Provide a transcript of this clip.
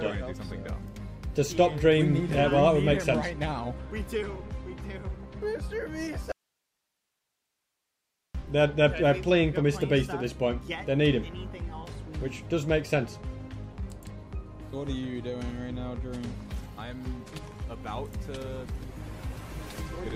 do something dumb to stop Dream, yeah, well, that would make sense. Right now, we do. Mr. Beast, They're, they're, okay, they're playing for Mr. Beast at this point. They need him. Which does make sense. What are you doing right now, Dream? I'm about to get